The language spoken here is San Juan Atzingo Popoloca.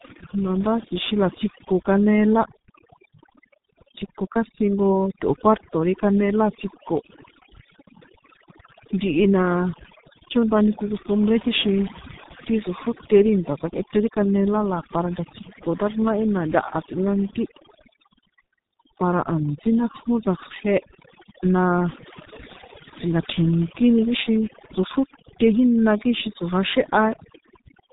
Nandá tsixin la tsjiko canela, tsjiko casi nko tꞌo̱ cuarto ri canela a tsjiko. Ntihi na chónṭani nko costumbre kixin, ti tsoxróte ri ìnta̱ tsjakꞌeto ri canela na para nta tsjiko ndá ri nahí na ntaha tsꞌinkankí, para a̱ntsí náxrjón tsꞌaxrje, naaa, tsi̱nka̱tje̱nkíni ri xí tsoxróte jína kixin tsoxraxéha,